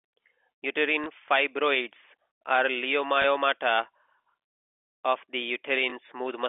Uterine fibroids are leiomyomata of the uterine smooth